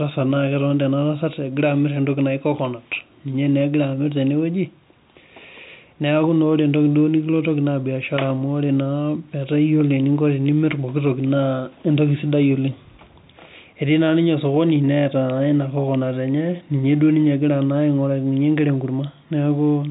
tasat naa ketonita ena tasat egira amir entoki naji coconut ninye naa egira amir tene wueji. neeku ore naa entoki nikilotoki naa biashara amu, ore naa etaa iyiolo eninko tenimir poki toki naa entoki sidai oleng. etii naa ninye osokoni neeta ake ena coconut enye, ninye duo egira ninye aing'urakinye nkera enkurma, neeku